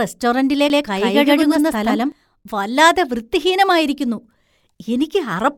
റസ്‌റ്റോറന്റിലെ കൈകഴുകുന്ന സ്ഥലം വല്ലാതെ വൃത്തിഹീനമായിരിക്കുന്നു, എനിക്ക് അറപ്പ്